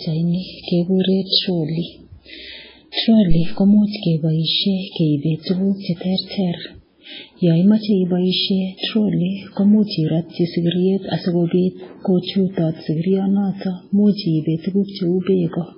pikchaini kekure trolley trolley komuuch keboishe keibe tukuk cheterter yo imoche iboishe trolley komuuch irotyi sikiriet asikobit kochutot sikirionoto muuch iibe tukuk cheu beko